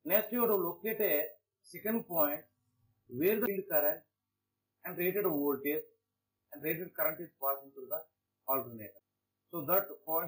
Next, you have to locate a second point where the field current and rated voltage and rated current is passing through the alternator. So that point